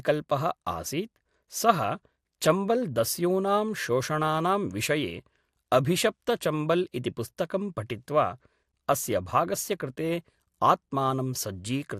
विकल्पः आसीत्, सः चम्बल्दस्यूनां शोषणानां विषये अभिषप्तचम्बल् इति पुस्तकं पठित्वा अस्य भागस्य कृते आत्मानं सज्जीकृतवान्।